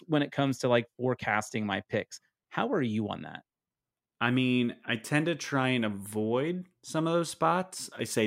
when it comes to like forecasting my picks. How are you on that? I mean, I tend to try and avoid some of those spots. I say